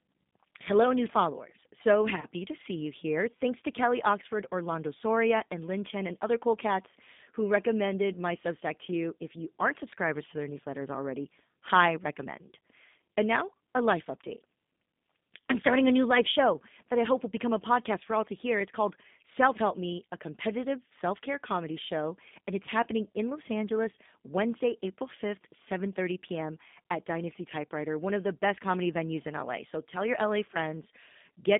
Hello, new followers. So happy to see you here. Thanks to Kelly Oxford, Orlando Soria, and Lynn Chen and other cool cats who recommended my Substack to you. If you aren't subscribers to their newsletters already, high recommend. And now, a life update. I'm starting a new live show that I hope will become a podcast for all to hear. It's called Self Help Me, a competitive self care comedy show, and it's happening in Los Angeles Wednesday, April 5th, 7:30 p.m. at Dynasty Typewriter, one of the best comedy venues in LA. So tell your LA friends, get